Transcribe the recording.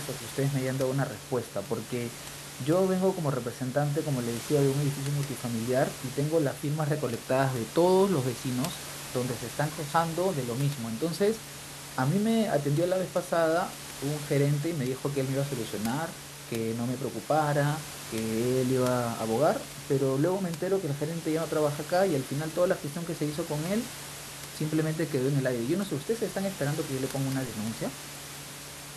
hasta que ustedes me hayan dado una respuesta, porque yo vengo como representante, como le decía, de un edificio multifamiliar y tengo las firmas recolectadas de todos los vecinos donde se están quejando de lo mismo. Entonces, a mí me atendió la vez pasada un gerente y me dijo que él me iba a solucionar, que no me preocupara, que él iba a abogar, pero luego me entero que el gerente ya no trabaja acá y al final toda la gestión que se hizo con él Simplemente quedó en el aire. Yo no sé, ¿ustedes están esperando que yo le ponga una denuncia?